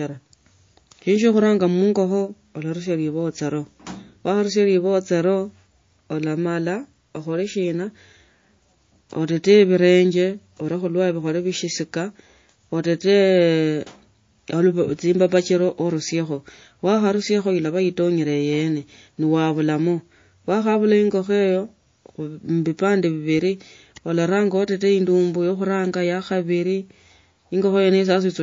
lakini shia khuranga mngokho alanisia libochelo wakhanusia libochela ulamale khubola shina uretee bilenje uree khulwaya bikhole bishisika orete chimbabasi urusiekho wakhanisiake ilaba ni tonyete yene nowabulamo wakhaabula ingokho yene iyo muvipande sibili olaranga uteteye indumbu yakhuranga ya khabili uilukhe sasa